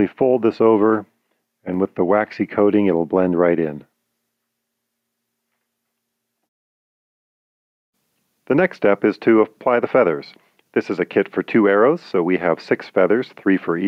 fold this over and with the waxy coating it'll blend right in. The next step is to apply the feathers. This is a kit for two arrows, so we have six feathers, three for